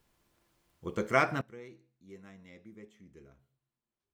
Od takrat naprej je naj ne bi več videla.